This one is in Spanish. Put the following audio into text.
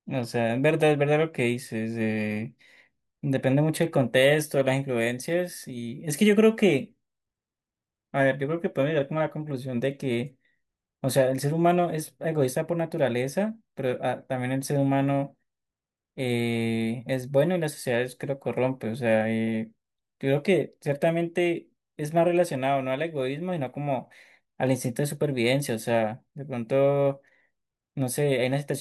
O sea, es verdad, es verdad lo que dices. eh, depende mucho del contexto, de las influencias. Y es que yo creo que, a ver, yo creo que podemos llegar como a la conclusión de que, o sea, el ser humano es egoísta por naturaleza, pero ah, también el ser humano. eh, es bueno y la sociedad es que lo corrompe. O sea, eh, creo que ciertamente es más relacionado no al egoísmo, sino como al instinto de supervivencia. O sea, de pronto, no sé, hay una situación